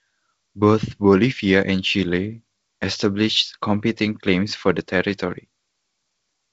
Both Bolivia and Chile established competing claims for the territory.